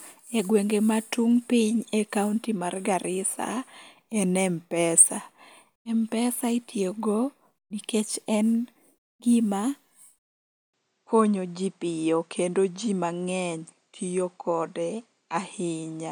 e gwenge ma tung' piny e kaonti mar Garissa en M-pesa. M-pesa itiyogo nikech en gima konyoji piyo kendo ji mang'eny tiyo kode ahinya.